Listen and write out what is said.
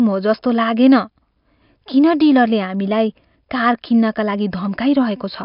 हो जस्तो लागेन। किन डिलरले हामीलाई कार किन्नाका लागि धम्काइरहेको छ?